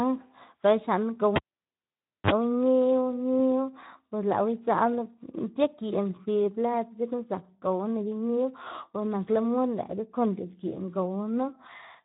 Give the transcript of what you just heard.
bela xlaꞌndná gowná lëꞌwu ñiwu ñiwu bo lëꞌwu idzaꞌl nup dia giꞌn kwib lëdu dzekna zak gowná nike ñiwu o nak limun lëꞌkga kon dia giꞌn kon gownu